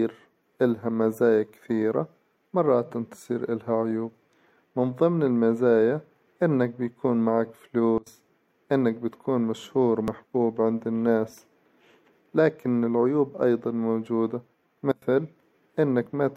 إلها مزايا كثيرة مرة تصير إلها عيوب، من ظمن المزايا إنك بيكون معك فلوس، إنك بتكون مشهور محبوب عند الناس، لكن العيوب أيظا موجودة مثل إنك ما